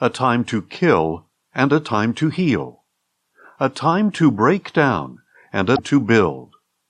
a time to kill and a time to heal, a time to break down and a to build,